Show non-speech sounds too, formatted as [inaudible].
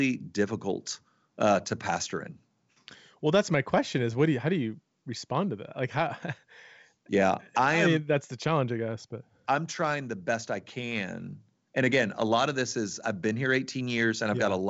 difficult uh, to pastor in well that's my question is what do you how do you respond to that like how [laughs] yeah i am mean, that's the challenge i guess but i'm trying the best i can and again a lot of this is i've been here 18 years and i've yeah. got a